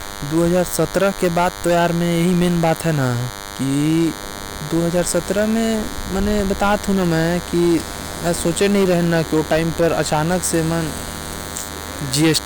दु हजार सत्रह म सरकार जीएसटी